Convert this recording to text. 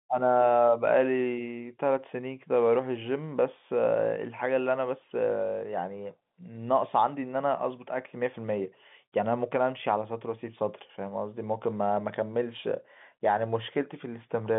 انا بقالي ثلاث سنين كده بروح الجيم بس آه، الحاجه اللي انا بس آه، يعني ناقص عندي ان انا اظبط اكلي 100% يعني انا ممكن امشي على سطر واسيب سطر فاهم قصدي ممكن ما ما اكملش يعني مشكلتي في الاستمراريه